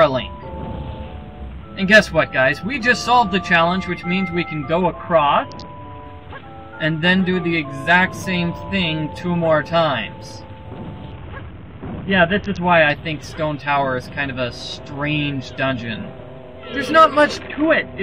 Link. And guess what guys, we just solved the challenge which means we can go across and then do the exact same thing two more times. Yeah, this is why I think Stone Tower is kind of a strange dungeon. There's not much to it,